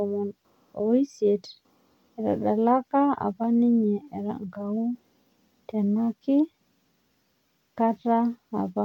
tomon osiet etadalaka apa ninye Erankau tenaki kata apa